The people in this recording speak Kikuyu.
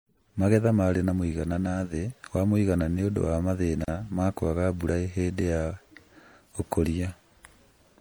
Magetha marĩ ma mũigana na thĩ wa mũigana nĩũndũ wa mathĩna ma kwaga mbura hindĩ ya ũkũria